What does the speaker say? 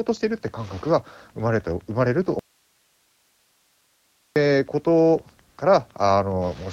事してるって感覚が生まれと生まれると思えー、ことからあのもう